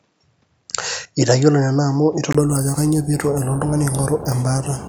eitayiolo nena amu eitodolu ajo kanyoo pee eitu elo oltung'ani aing'oru embaata